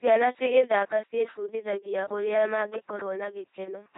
Ciana cigĩthaka ciĩbundithagia ũrĩa mangĩkorwo na gĩkeno.